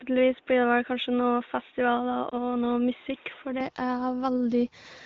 forhåpentligvis blir det vel kanskje noe festivaler og noe musikk, for det er jeg veldig